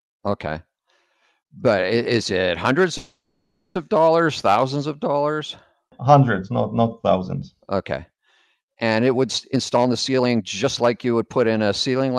Okay. But is it hundreds of dollars, thousands of dollars? Hundreds, not not thousands. Okay. And it would install in the ceiling just like you would put in a ceiling